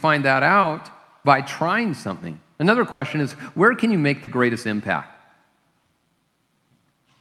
find that out by trying something. Another question is where can you make the greatest impact?